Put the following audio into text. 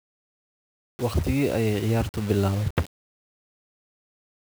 Waqtigee ayay ciyaartu bilaabatay?